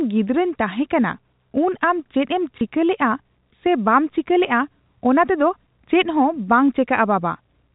ᱜᱤᱫᱽᱨᱟᱹᱧ ᱛᱟᱦᱮᱸᱠᱟᱱᱟ ᱩᱱ ᱟᱢ ᱪᱮᱫ ᱮᱢ ᱪᱤᱠᱟᱹ ᱞᱮᱜᱼᱟ ᱥᱮ ᱵᱟᱢ ᱪᱤᱠᱟᱹᱞᱮᱜᱼᱟ ᱚᱱᱟᱛᱮ ᱫᱚ ᱪᱮᱫᱦᱚᱸ ᱵᱟᱝ ᱪᱮᱠᱟᱜᱼᱟ ᱵᱟᱵᱟ᱾